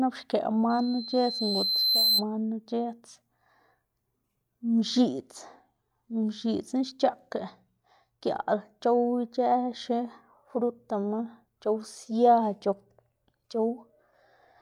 nap xkëꞌ man knu c̲h̲edz ngut xkëꞌ man knu c̲h̲edz. Mx̱iꞌdz, mx̱iꞌdzna xc̲h̲aꞌka iaꞌl c̲h̲ow ic̲h̲ë xifrutama c̲h̲ow sia c̲h̲ow